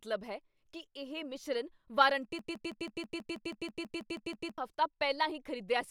ਮਤਲਬ ਹੈ ਕੀ ਇਹ ਮਿਸ਼ਰਨ ਵਾਰੰਟੀ ਹਫ਼ਤਾ ਪਹਿਲਾਂ ਹੀ ਖ਼ਰੀਦਿਆ